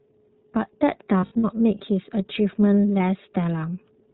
but that does not make his achievements less stellar